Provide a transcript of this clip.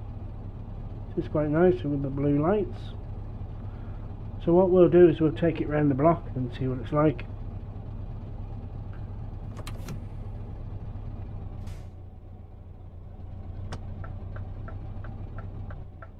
It's quite nice with the blue lights. So what we'll do is we'll take it round the block and see what it's like.